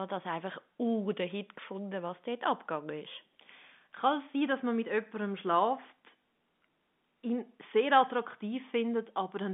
das einfach uh, den Hit gefunden, was dort abgegangen ist? Kann es sein, dass man mit jemandem schlaft, ihn sehr attraktiv findet, aber dann